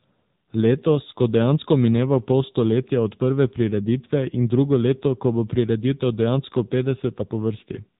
Letos, ko dejansko mineva pol stoletja od prve prireditve, in drugo leto, ko bo prireditev dejansko petdeseta po vrsti.